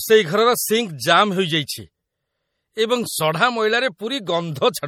ରୋଷେଇ ଘରର sink jam ହୋଇଯାଇଛି ଏବଂ ସଢ଼ା ମଇଳାରେ ପୂରି ଗନ୍ଧ